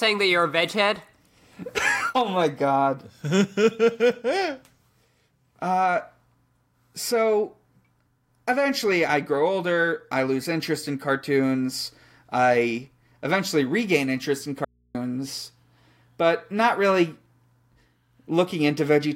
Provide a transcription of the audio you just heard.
saying that you're a veg head? oh my god. uh, so eventually I grow older, I lose interest in cartoons, I eventually regain interest in cartoons, but not really looking into Veggie